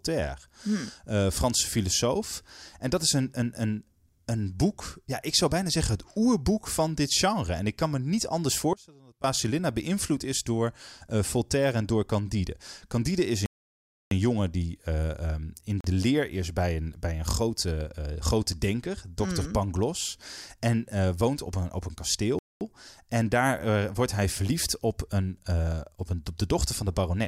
Voltaire, hmm. eh, Franse filosoof. En dat is een, een, een, een boek, ja, ik zou bijna zeggen het oerboek van dit genre. En ik kan me niet anders voorstellen Pasolina beïnvloed is door eh, Voltaire en door Candide. Candide is een jongen die eh, ehm, in de leer is bij een, bij een grote, eh, grote denker, dokter mhm. Pangloss, en woont op een, op een kasteel. En daar wordt hij verliefd op, een, op, een, op de dochter van de barones.